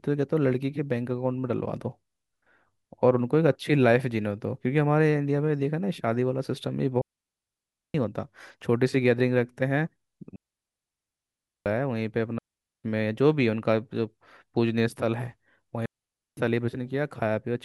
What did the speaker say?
तो कहता हूँ लड़की के बैंक अकाउंट में डलवा दो और उनको एक अच्छी लाइफ जीने दो क्योंकि हमारे इंडिया में देखा ना शादी वाला सिस्टम ये बहुत नहीं होता छोटी सी गैदरिंग रखते हैं बुलाया वहीं पे अपना में जो भी उनका जो पूजनीय स्थल है वहीं सा सेलिब्रेशन किया खाया पिया